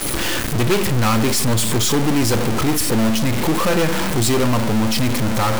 Devet mladih smo usposobili za poklic pomočnik kuharja oziroma pomočnik natakarja,